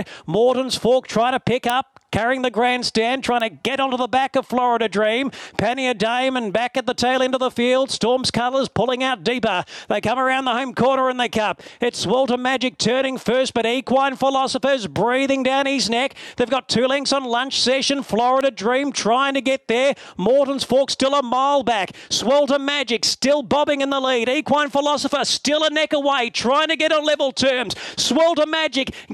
Morton's Fork trying to pick up carrying the grandstand, trying to get onto the back of Florida Dream. Dame, and back at the tail end of the field. Storm's Colours pulling out deeper. They come around the home corner in the cup. It's Walter Magic turning first, but Equine Philosophers breathing down his neck. They've got two lengths on lunch session. Florida Dream trying to get there. Morton's Fork still a mile back. Swelter Magic still bobbing in the lead. Equine Philosopher still a neck away, trying to get on level terms. Swelter Magic